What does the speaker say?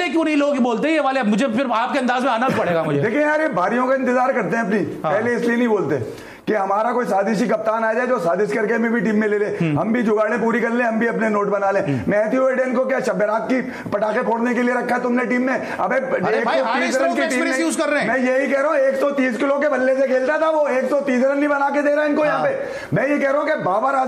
क्यों नहीं लोग बोलते ये वाले मुझे फिर आपके अंदाज में आना पड़ेगा मुझे देखिए यार ये भारियों का इंतजार करते हैं अपनी हाँ। पहले इसलिए नहीं बोलते कि हमारा कोई साजिशी कप्तान आ जाए जो साजिश करके हमें भी टीम में ले ले हम्म। हम भी जुगाड़े पूरी कर ले हम भी अपने नोट बना ले हम्म। मैथ्यू एडेन को क्या शबराग की पटाखे फोड़ने के लिए रखा तुमने टीम में अब तो मैं यही कह रहा हूँ एक सौ तीस किलो के बल्ले से खेलता था वो एक सौ तीस रन नहीं बना के दे रहा इनको यहाँ हाँ। पे मैं ये कह रहा हूँ कि बाबर